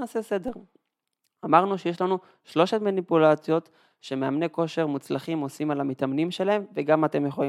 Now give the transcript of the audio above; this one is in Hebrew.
נעשה סדר. אמרנו שיש לנו שלושת מניפולציות שמאמני כושר מוצלחים עושים על המתאמנים שלהם, וגם אתם יכולים